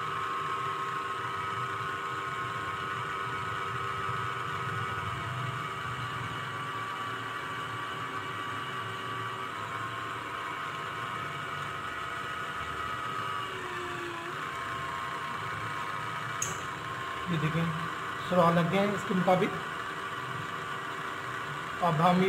ये देखें सुराह लग गए हैं इसके मुताबिक अब हम ये